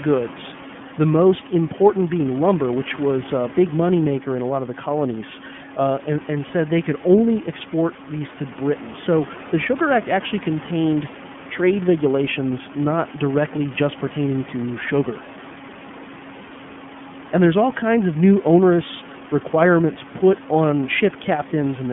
goods the most important being lumber, which was a big moneymaker in a lot of the colonies, uh, and, and said they could only export these to Britain. So the Sugar Act actually contained trade regulations not directly just pertaining to sugar. And there's all kinds of new onerous requirements put on ship captains and